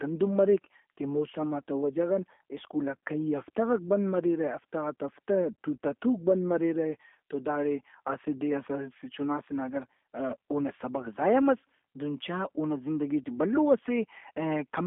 ہندن مریک کہ موسمات آ نا وجہ غان سکولاک کیئی ہفتہ غاک بند مریرہ، ہفتہ غات آ ہفتہ، تُو تا تُوک بند مریرہ۔ تو داڑے اسہ دے ئس اسہ چُنا سے نا اگر اونا سبق ضائع مس دہن چا اونا زندگی ٹی بھلو اسہ